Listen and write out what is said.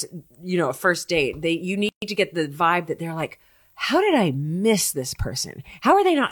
you know a first date they you need to get the vibe that they're like how did I miss this person? How are they not